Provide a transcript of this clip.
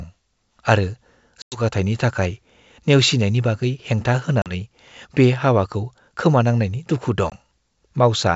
आरो जौगाथायनि थाखाय नेवसिनायनि बागै हेंथा होनानै बे हाबाखौ खोमानांनायनि दुखु दं। (मावसा